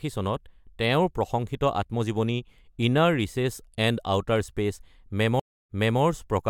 চনত তেওঁৰ প্ৰশংসিত আত্মজীৱনী inner reaches and outer space: memoirs প্ৰকাশ